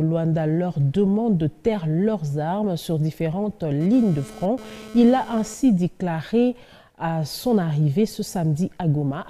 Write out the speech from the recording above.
Luanda leur demandent de taire leurs armes sur différentes lignes de front. Il a ainsi déclaré à son arrivée ce samedi à Goma